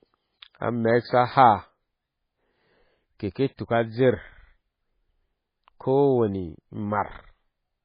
a meke sha haa keke tuka a jer ko wani imari